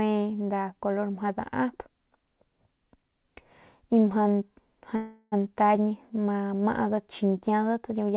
nda color mjau daap y mjau ntañ ma maudat xiñkiaudat y